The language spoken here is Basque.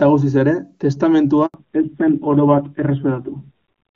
eta guztiz ere, testamentua ez zen orobat errespetatu.